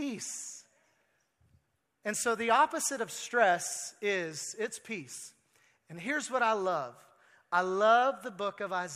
peace. And so the opposite of stress is it's peace. And here's what I love I love the book of